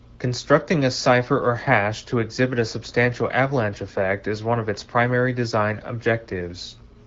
Constructing a cipher or hash to exhibit a substantial avalanche effect is one of its primary design objectives.